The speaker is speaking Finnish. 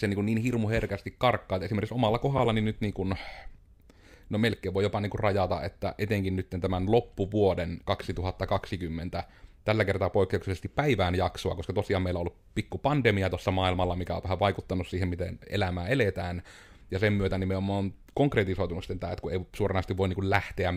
se niin, kuin niin hirmu herkästi karkkaa, että esimerkiksi omalla kohdalla niin nyt niin kuin, no melkein voi jopa niin kuin rajata, että etenkin nyt tämän loppuvuoden 2020 tällä kertaa poikkeuksellisesti päivään jaksoa, koska tosiaan meillä on ollut pikku pandemia tuossa maailmalla, mikä on vähän vaikuttanut siihen, miten elämää eletään, ja sen myötä nimenomaan on konkretisoitunut sitten tämä, että kun ei suoranaisesti voi niin kuin lähteä